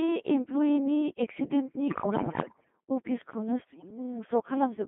एमप्ल'यिनि एक्सिडेन्टनि खौराङा अफिसखौनो स्रिं स्र' खालामजोब्बाय।